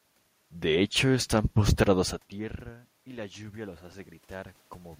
De hecho están postrados a tierra y la lluvia los hace gritar "como